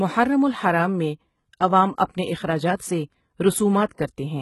محرم الحرام میں عوام اپنے اخراجات سے رسومات کرتے ہیں ۔